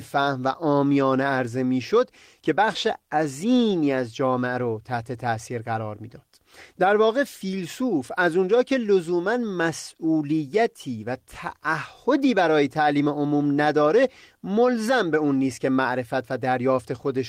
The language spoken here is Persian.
فهم و آمیانه عرضه میشد که بخش عظیمی از جامعه رو تحت تاثیر قرار میداد در واقع فیلسوف از اونجا که لزوما مسئولیتی و تعهدی برای تعلیم عموم نداره ملزم به اون نیست که معرفت و دریافت خودش